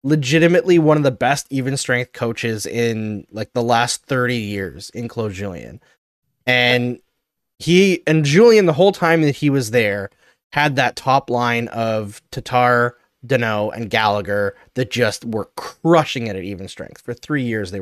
legitimately one of the best even strength coaches in like the last 30 years in Claude Julien. And he and Julien the whole time that he was there had that top line of Tatar, Danault, and Gallagher that just were crushing it at even strength. For three years, they